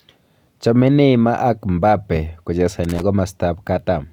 Chame Neymar ak Mbappe kochesane komasatab katam